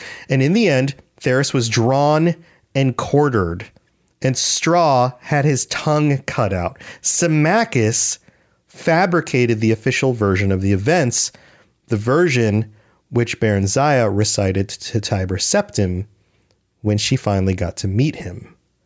And in the end, Theris was drawn and quartered and Straw had his tongue cut out. Symmachus fabricated the official version of the events, the version which Barenziah recited to Tiber Septim when she finally got to meet him.